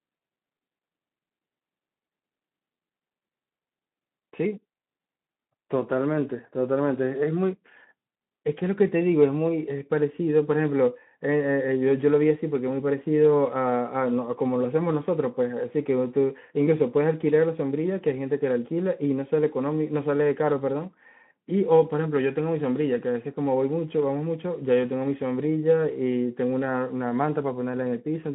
Sí, totalmente, totalmente. Es muy, Es que lo que te digo es muy es parecido, por ejemplo, eh, eh, eh, yo, yo lo vi así porque es muy parecido a, a no- a como lo hacemos nosotros, pues así que tú incluso puedes alquilar la sombrilla, que hay gente que la alquila y no sale económico, no sale caro, perdón. Y, o por ejemplo, yo tengo mi sombrilla, que a veces como voy mucho, vamos mucho, ya yo tengo mi sombrilla y tengo una, una manta para ponerla en el piso,